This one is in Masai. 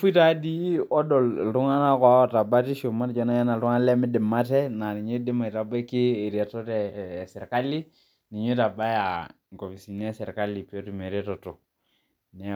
tadi odol iltung'anak oota batisho matejo nai enaa iltung'anak lemidim ate, na ninye oidim aitabaki iretot esirkali, ninye oitabaya inkopisini eserkali petum ereteto.